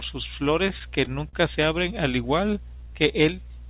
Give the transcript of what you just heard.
sus flores que nunca se abren al igual que el